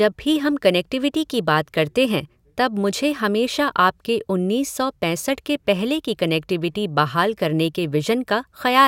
जब भी हम कनेक्टिविटी की बात करते हैं तब मुझे हमेशा आपके उन्नीस सौ पैंसठ के पहले की कनेक्टिविटी बहाल करने के विज़न का ख़याल